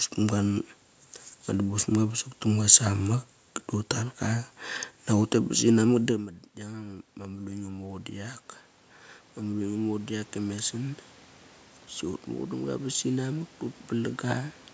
pamga, ngua dubus pamga ba suk tam ga samak da utal ka. Dap utet ba sinamak dama, yanga ma malur nga muqun da yak, MA malun nga mugun da yak e mesan, si utmuqundamga ba sinamak dut palang ga.